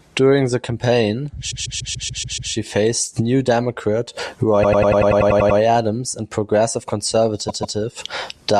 During the campaign, she faced New Democrat Roy Adams and Progressive Conservative,